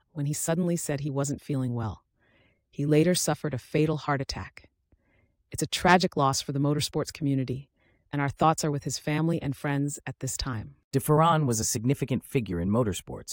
when he suddenly said he wasn't feeling well. He later suffered a fatal heart attack. It's a tragic loss for the motorsports community, and our thoughts are with his family and friends at this time. DeFerran was a significant figure in motorsports,